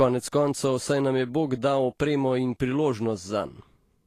Konec koncev, saj nam je bog dal opremo in priložnost zanj.